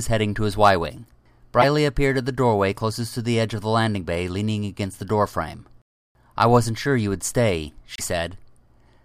heading to his Y Wing. Briley appeared at the doorway closest to the edge of the landing bay, leaning against the doorframe. I wasn't sure you would stay, she said.